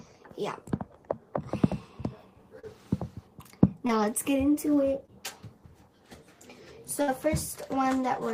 Yeah. Now let's get into it. So first one that we're